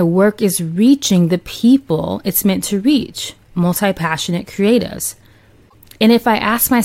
work is reaching the people it's meant to reach multi passionate creatives. And if I ask